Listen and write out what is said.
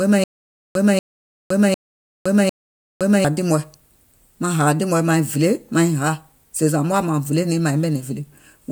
ɗì mɔ̀ɛ̀, maŋ hàȧ ɗì mɔ̀ɛ̀ maiŋ vilè maiŋ haà, sèè zȧ mùŋ woà mȧȧŋ muŋ vilè niŋ màiŋ ɓɛ̀nɛ̀ŋ vìle,